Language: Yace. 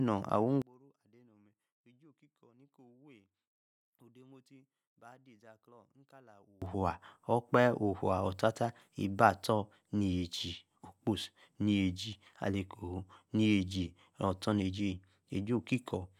awaa. egboro ade nu. mee-ej̄ie okikor ní-kor wey. odemostie. baa de iza-klon. nkala. ufua okpahe. ufua othiata ebí-atsor. yiej́í. okposi. yíejí alikohuu yîesi ostornejie-ey. ejie okíkor.